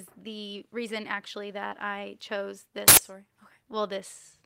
the reason actually that I chose this, this story. Okay. Well, this